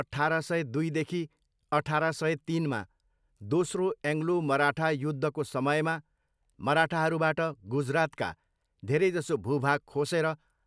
अठार सय दुईदेखि अठार सय तिनमा दोस्रो एङ्लो मराठा युद्धको समयमा मराठाहरूबाट गुजरातका धेरैजसो भूभाग खोसेर